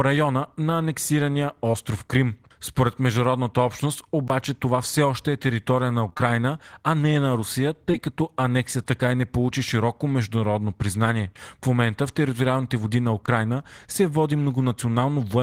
района на анексирания остров Крим. Според международната общност, обаче това все още е територия на Украина, а не е на Русия, тъй като анексия така и не получи широко международно признание. В момента в териториалните води на Украина се води многонационално военно